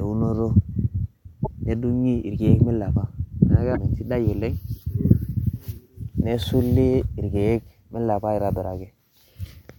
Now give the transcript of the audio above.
eunoto nedung'i irkeek milepa neeku keyau environment sidai oleng nesuli irkeek milepa aitobiraki